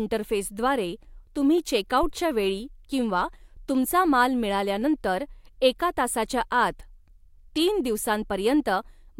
इंटरफेसद्वारे, तुम्ही चेकआऊटच्या वेळी किंवा तुमचा माल मिळाल्यानंतर एका तासाच्या आत तीन दिवसांपर्यंत